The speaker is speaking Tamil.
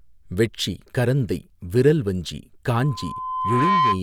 வெட்சி கரந்தை விறல்வஞ்சி காஞ்சி யுழிஞைநொச்சி